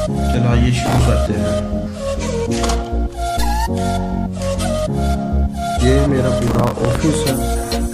چلا یہ شروع کرتے ہیں یہ میرا پورا آفس ہے